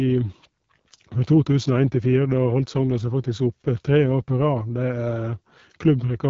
fra to tusen og en til fire, da holdt Sogndal seg faktisk oppe tre år på rad, det er klubbrekord,